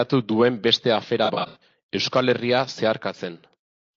duen beste afera bat, Euskal Herria zeharkatzen.